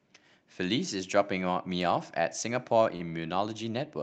Felice is dropping or me off at Singapore Immunology Network